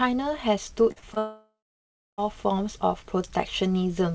China has stood firm all forms of protectionism